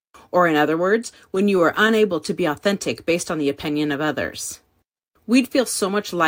Or, in other words, when you are unable to be authentic based on the opinion of others. We'd feel so much